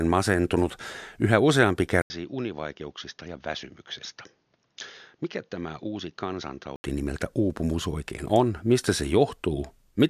masentunut. Yhä useampi kärsii univaikeuksista ja väsymyksestä. Mikä tämä uusi kansantauti nimeltä uupumus oikein on? Mistä se johtuu? Mitä